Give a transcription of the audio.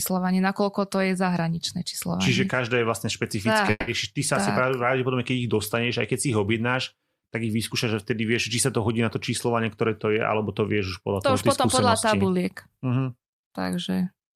číslovanie, nakoľko to je zahraničné číslovanie. Čiže každé je vlastne špecifické riešiš, ty sa tak. si pravdepodobne, keď ich dostaneš, aj keď si ich objednáš, tak ich vyskúšaš že vtedy vieš, či sa to hodí na to číslovanie, ktoré to je, alebo to vieš už podľa to toho. To už potom podľa tabuliek. Uh-huh. Takže.